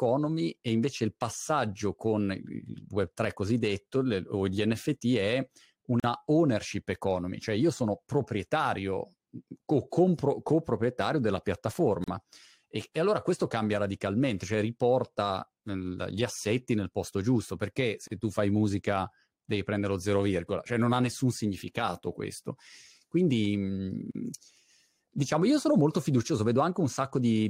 economy e invece il passaggio con il Web3 cosiddetto le, o gli NFT è una ownership economy, cioè io sono proprietario o compro, coproprietario della piattaforma. E, e, allora questo cambia radicalmente, cioè riporta il, ehm, gli assetti nel posto giusto, perché se tu fai musica devi prendere lo zero virgola, cioè non ha nessun significato questo. Quindi... Mhmm, diciamo, io sono molto fiducioso, vedo anche un sacco di,